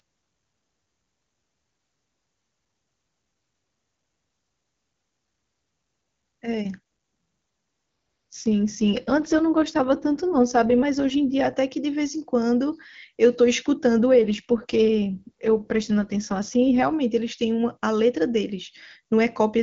é, Sim, sim. Antes eu não gostava tanto não, sabe? Mas hoje em dia até que de vez em quando eu tô escutando eles, porque eu prestando atenção assim, realmente eles têm uma, a letra deles. Não é cópia